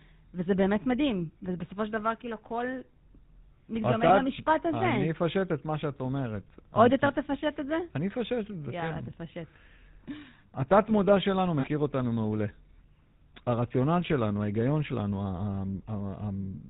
וזה באמת מדהים. ובסופו של דבר, כאילו, כל מתגמד למשפט הזה. אני אפשט את מה שאת אומרת. עוד יותר תפשט את זה? אני אפשט את זה, כן. יאללה, תפשט. התת-מודע שלנו מכיר אותנו מעולה. הרציונל שלנו, ההיגיון שלנו,